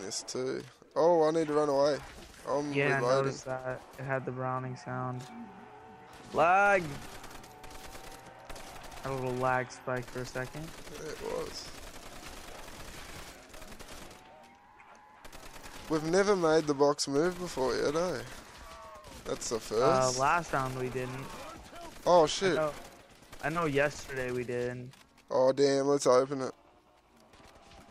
this too. Oh, I need to run away. I'm yeah, reloading. I noticed that. It had the Browning sound. Lag! Had a little lag spike for a second. It was. We've never made the box move before yet, eh? That's the uh, first. Uh, last round we didn't. Oh, shit. I know, I know yesterday we did. Oh, damn, let's open it.